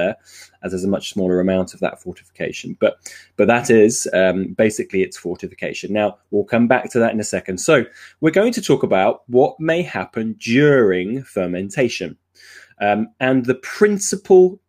there, as there's a much smaller amount of that fortification. But but that is um, basically its fortification. Now we'll come back to that in a second. So we're going to talk about what may happen during fermentation. Um, and the principal